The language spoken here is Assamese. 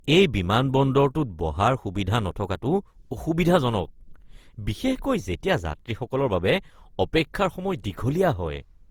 এই বিমানবন্দৰটোত বহাৰ সুবিধা নথকাটো অসুবিধাজনক, বিশেষকৈ যেতিয়া যাত্ৰীসকলৰ বাবে অপেক্ষাৰ সময় দীঘলীয়া হয়।